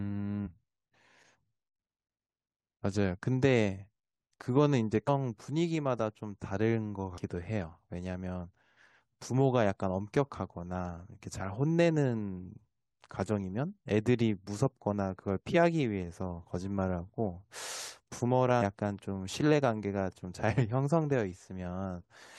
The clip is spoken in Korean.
음. 맞아요. 근데 그거는 이제 가정 분위기마다 좀 다른 것 같기도 해요. 왜냐하면 부모가 약간 엄격하거나 이렇게 잘 혼내는 가정이면 애들이 무섭거나 그걸 피하기 위해서 거짓말을 하고 부모랑 약간 좀 신뢰 관계가 좀 잘 형성되어 있으면